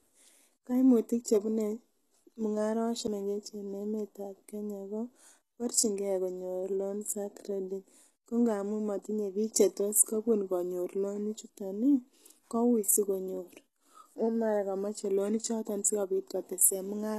Koimutik chebune mung'arosiek en emetab Kenya koborchingee konyor loans ak credit ko ngamun motinye biik chetos kobun konyor loan ichuton ih kouui sikonyor ako mara komoche loan ichoton kotesen